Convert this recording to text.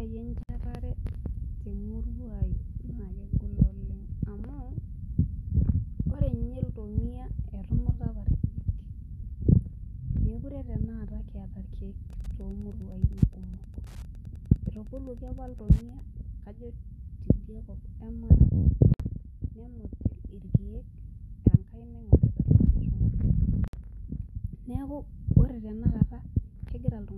enchetare temurua aai naa kegol oleng amuu oree ninye ntomia etumutaa apa irkiek mekuree tanakataa kiataa irkiek too muruan etabolutoo apa into ilntomia tibia kob eee mara nemut irkiek neeku oree tanakataa kegiraa